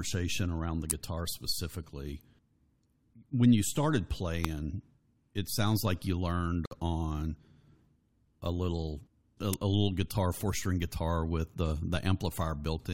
conversation around the guitar specifically. When you started playing, it sounds like you learned on a little a, a little guitar, four string guitar with the the amplifier built